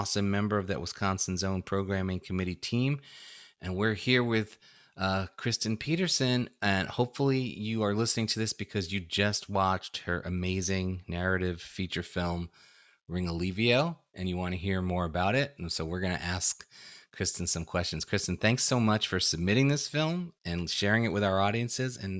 awesome member of that Wisconsin Zone Programming Committee team. And we're here with uh, Kristen Peterson. And hopefully, you are listening to this because you just watched her amazing narrative feature film Ring Alivio, and you want to hear more about it. And so we're going to ask Kristen some questions. Kristen, thanks so much for submitting this film and sharing it with our audiences and,